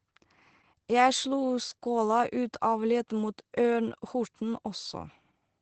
- Jeg slo skåla ut av ledd mot Ørn-Horten også.